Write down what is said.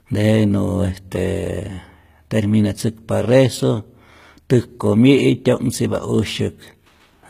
Tejenä este terminatzäkpa rezo täk komi'i tyo'nhtzi'pa usyäk